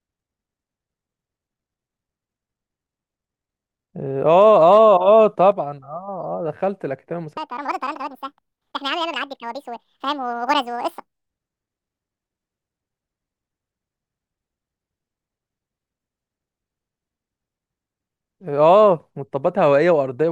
اه اه اه آه، طبعا اه اه دخلت الاكاديميه المصريه للطيران ما برضه الطيران ده خلي بالك مش سهل ده احنا يا عم ياما بنعدي بكوابيس وفاهم وغرز وقصه اه مطبات هوائيه وارضيه